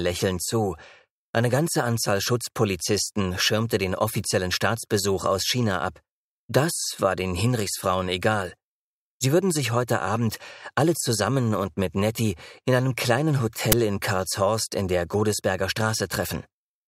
lächelnd zu. Eine ganze Anzahl Schutzpolizisten schirmte den offiziellen Staatsbesuch aus China ab. Das war den Hinrichsfrauen egal. Sie würden sich heute Abend alle zusammen und mit Nettie in einem kleinen Hotel in Karlshorst in der Godesberger Straße treffen.